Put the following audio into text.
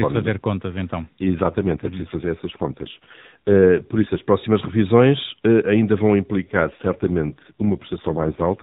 preciso fazer contas, então. Exatamente, é uhum. preciso fazer essas contas. Uh, por isso, as próximas revisões uh, ainda vão implicar, certamente, uma prestação mais alta.